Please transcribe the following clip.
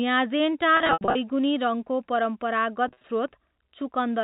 magenta र बैगुनी रङको परम्परागत स्रोत चुकन्दर